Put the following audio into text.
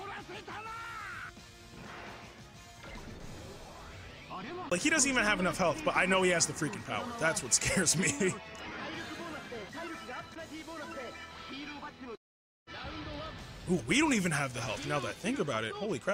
like he doesn't even have enough health, but I know he has the freaking power. That's what scares me. Ooh, we don't even have the health now that I think about it. Holy crap.